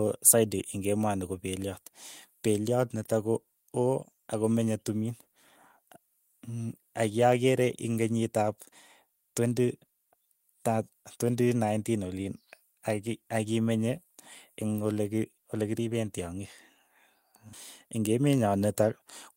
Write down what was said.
saiti ing emoni ko peliot, peliot nitok ko oo akomenye tumin, mm akyakere ing kenyit ap twenti naintin oliin, aki- akimenye eng' ole ki- olekiripe tyong'ik, ing' emenyo nitok,